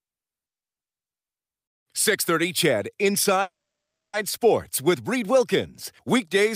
630 CHED Inside Sports with Reid Wilkins. Weekdays